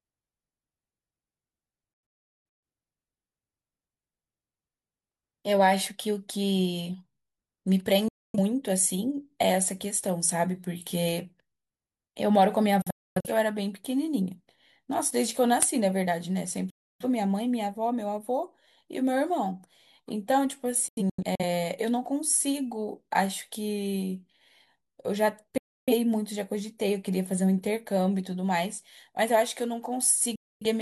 Eu acho que o que me prende muito, assim, é essa questão, sabe? Porque Eu moro com a minha avó desde que eu era bem pequenininha. Nossa, desde que eu nasci, na verdade, né? Sempre minha mãe, minha avó, meu avô e o meu irmão. Então, tipo assim, é, eu não consigo, acho que. Eu já pensei muito, já cogitei, eu queria fazer um intercâmbio e tudo mais, mas eu acho que eu não conseguiria me